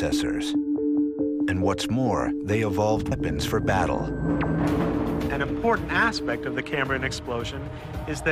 predecessors. And what's more, they evolved weapons for battle an important aspect of the Cambrian explosion is that